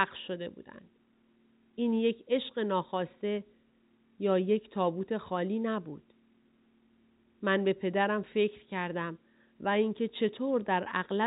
پخش شده بودند. این یک عشق ناخواسته یا یک تابوت خالی نبود. من به پدرم فکر کردم و اینکه چطور در اغلب